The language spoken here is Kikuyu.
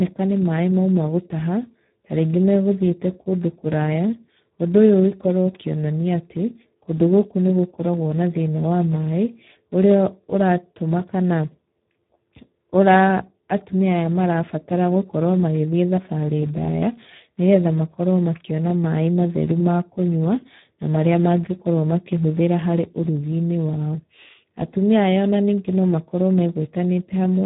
nĩ maaĩ mauma gũtaha, tarĩngĩ megũthiĩte kũndũ kũraaya. Ũndũ ũyũ ũgĩkorwo ũkĩonania atĩ, kũndũ gũkũ nĩ gũkoragwo na thĩna wa maaĩ, ũrĩa ũratũma kana atumia aya marabatara gũkorwo magĩthiĩ thabarĩ ndaaya, nĩgetha makorwo makĩona maaĩ matheru ma kũnyua, na marĩa mangĩkorwo makĩhũthĩra harĩ ũrugi-inĩ wao. Atumia aya ona ningĩ no makorwo megwĩtanĩte hamwe,